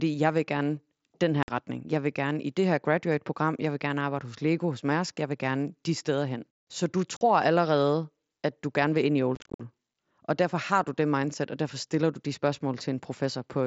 fordi jeg vil gerne den her retning. Jeg vil gerne i det her graduate-program, jeg vil gerne arbejde hos Lego, hos Mærsk, jeg vil gerne de steder hen. Så du tror allerede, at du gerne vil ind i old school. Og derfor har du det mindset, og derfor stiller du de spørgsmål til en professor på